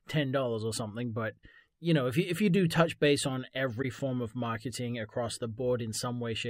ten dollars or something. But you know, if you if you do touch base on every form of marketing across the board in some way, shape,